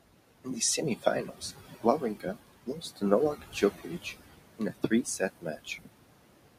In the semifinals, Wawrinka lost to Novak Djokovic in a three set match.